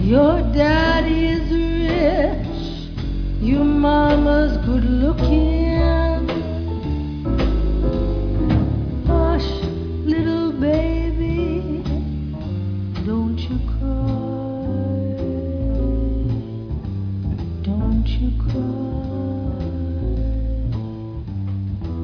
The is Your rich. Your mama's good looking. Hush, little baby, don't you cry. Don't you cry.